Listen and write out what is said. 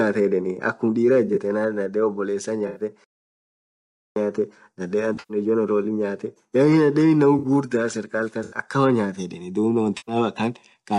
nyathe yedhen akhum dirah itbuyee nadhen obolesa nyathe nyathe nadhen Anthony general nyathe yaani nadhen inamaa ghughurdha serkali kas akhamaa nyathee dhub thaan akhan